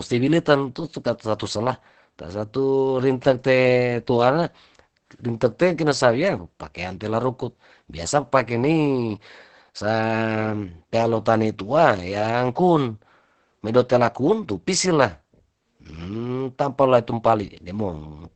musti bili tentu sukatu sala ta satu rintek te tuana rintek te kinosawian pakean tela rokut biasa mo pakeni sa sampealo tane tua yang kunmetodelakun tu pisila hem tampala tupali' diemong